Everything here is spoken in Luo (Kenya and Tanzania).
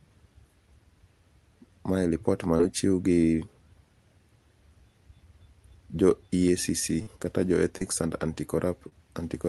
Mae lipot manochiw gi jo EACC kata jo Ethics and Anti